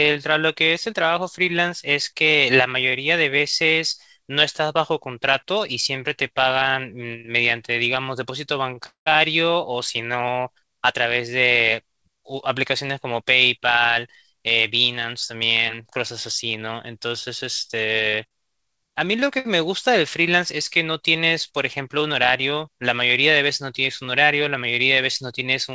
tra- lo que es el trabajo freelance es que la mayoría de veces no estás bajo contrato y siempre te pagan mm, mediante, digamos, depósito bancario o si no, a través de u- aplicaciones como PayPal, eh, Binance también, cosas así, ¿no? Entonces, este... A mí lo que me gusta del freelance es que no tienes, por ejemplo, un horario. La mayoría de veces no tienes un horario, la mayoría de veces no tienes